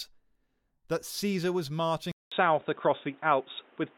that Caesar was marching south across the Alps with